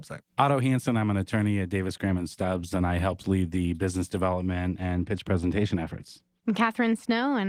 website. Otto Hansen. I'm an attorney at Davis Graham and Stubbs, and I helped lead the business development and pitch presentation efforts. I'm Catherine Snow,